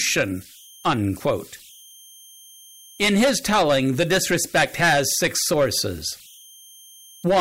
unquote. In his telling, the disrespect has six sources.